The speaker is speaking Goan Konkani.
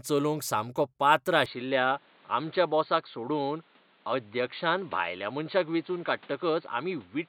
चलोवंक सामको पात्र आशिल्ल्या आमच्या बॉसाक सोडून अध्यक्षान भायल्या मनशाक वेंचून काडटकच आमी